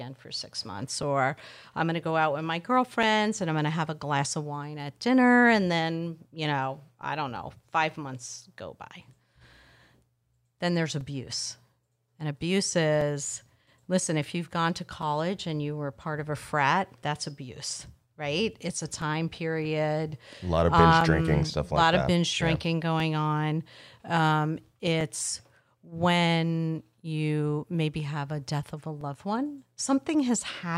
again for six months. Or I'm going to go out with my girlfriends and I'm going to have a glass of wine at dinner. And then, you know, I don't know, five months go by. Then there's abuse. And abuse is listen, if you've gone to college and you were part of a frat, that's abuse right? It's a time period. A lot of binge um, drinking, stuff like that. A lot of binge drinking um, yeah. going on. Um, it's when you maybe have a death of a loved one, something has